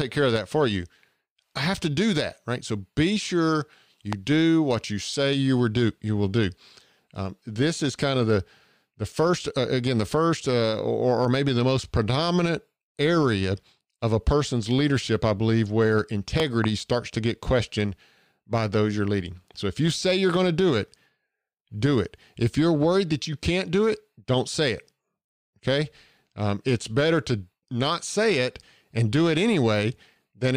take care of that for you," I have to do that, right? So be sure you do what you say you do you will do. Um, this is kind of the the first uh, again the first uh, or, or maybe the most predominant area of a person's leadership, I believe, where integrity starts to get questioned by those you're leading. So if you say you're going to do it, do it. If you're worried that you can't do it, don't say it. Okay. Um, it's better to not say it and do it anyway than